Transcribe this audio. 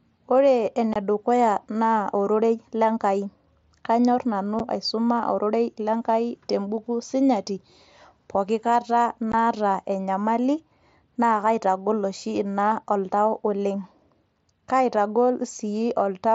Ore enedukuya naa ororei lenkai. Kanyor nanu aisuma ororei lenkai tebuku sinyati pooki kata naata enyamali, na kaitagol oshi ina oltau oleng'. Kaitagol si oltau